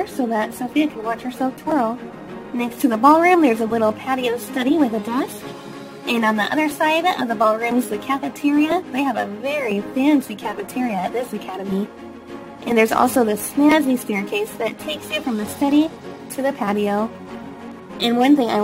so that Sofia can watch herself twirl. Next to the ballroom, there's a little patio study with a desk. And on the other side of the ballroom is the cafeteria. They have a very fancy cafeteria at this academy. And there's also the snazzy staircase that takes you from the study to the patio. And one thing I